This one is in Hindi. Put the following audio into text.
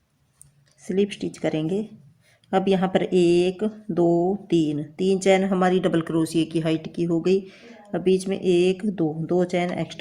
स्लिप स्टिच करेंगे अब यहाँ पर एक दो तीन तीन चैन हमारी डबल क्रोशिया की हाइट की हो गई अब बीच में एक दो दो चैन एक्स्ट्रा